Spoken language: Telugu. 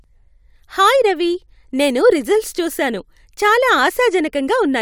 హాయ్ రవి, నేను రిజల్ట్స్ చూశాను, చాలా ఆశాజనకంగా